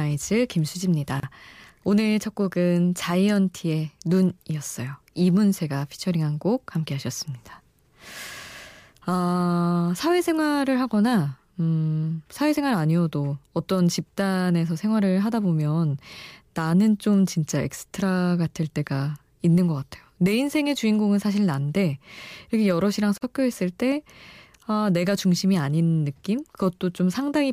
선라이즈 김수지입니다. 오늘 첫 곡은 자이언티의 눈이었어요. 이문세가 피처링한 곡 함께 하셨습니다. 아, 사회생활을 하거나 음, 사회생활 아니어도 어떤 집단에서 생활을 하다 보면 나는 좀 진짜 엑스트라 같을 때가 있는 것 같아요. 내 인생의 주인공은 사실 난데 이렇게 여럿이랑 섞여 있을 때 아, 내가 중심이 아닌 느낌? 그것도 좀 상당히